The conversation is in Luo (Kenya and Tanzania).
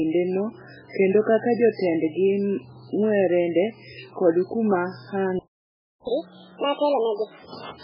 kinde no kendo kaka jotendgi Mwerinde kod Komuhangi netelo negi.